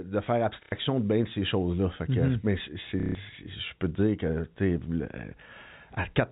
de, faire abstraction de bien de ces choses-là. Mhm. Mais je peux te dire que, tu à quatre